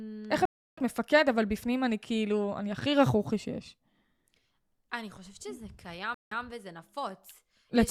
איך מפקד, אבל בפנים אני כאילו, אני הכי רכוכי שיש. אני חושבת שזה קיים וזה נפוץ.